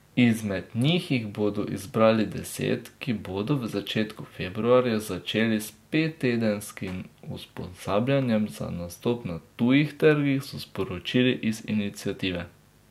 Izmed njih jih bodo izbrali deset, ki bodo v začetku februarja začeli s pettedenskim usposabljanjem za nastop na tujih trgih, so sporočili iz iniciative.